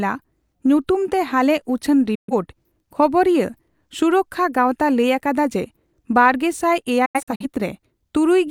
ᱧᱩᱛᱩᱢᱛᱮ ᱦᱟᱞᱮ ᱩᱪᱷᱟᱹᱱ ᱨᱤᱯᱳᱨᱴᱨᱮ, ᱠᱷᱚᱵᱚᱨᱤᱭᱟᱹ ᱥᱩᱨᱚᱠᱠᱷᱟ ᱜᱟᱸᱶᱛᱟ ᱞᱟᱹᱭ ᱟᱠᱟᱫᱟ ᱡᱮ ᱵᱟᱨᱜᱮᱥᱟᱭ ᱮᱭᱟᱭ ᱥᱟᱹᱦᱤᱛᱨᱮ ᱛᱩᱨᱩᱭᱜᱮᱞ